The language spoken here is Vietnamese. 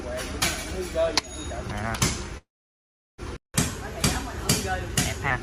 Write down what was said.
à. đẹp ha